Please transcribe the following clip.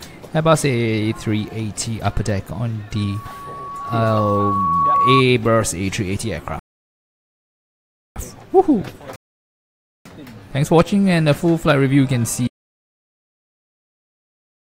Airbus A380 upper deck on the um, Airbus A380 aircraft. Woohoo! Thanks for watching and a full flight review you can see